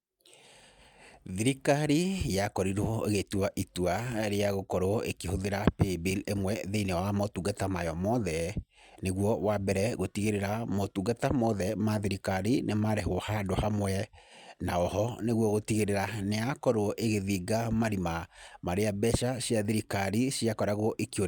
Thikrikari yakorirwo ĩgĩtwa itua rĩa gũkorwo ĩkĩhũthĩra Paybill ĩmwe thĩinĩ wa motungata mayo mothe, nĩguo wa mbere gũtigĩrĩra motungata mothe ma thirikari nĩ marehwo handũ hamwe, na oho, nĩguo gũtigĩrĩra nĩ yakorwo ĩgĩthinga marima marĩa mbeca cia thirikari ciakoragwo ikĩũrira,